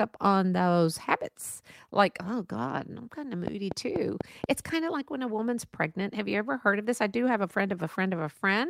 up on those habits like, oh God, I'm kind of moody too. It's kind of like when a woman's pregnant. Have you ever heard of this? I do have a friend of a friend of a friend